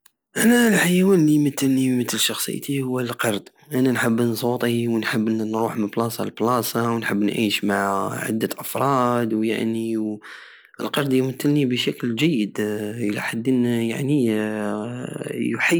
انا الحيوان الي يمتلني ويمتل شخصيتي هو القرد انا نجب نصوطي ونحب نروح مل بلاصة للبلاصة ونحب نعيش مع عدة افراد ويعني القرد يمتلني بشكل جيد لي حد يعني يحير